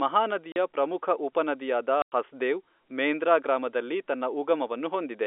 ಮಹಾನದಿಯ ಪ್ರಮುಖ ಉಪನದಿಯಾದ ಹಸ್ದೇವ್, ಮೇಂದ್ರ ಗ್ರಾಮದಲ್ಲಿ ತನ್ನ ಉಗಮವನ್ನು ಹೊಂದಿದೆ.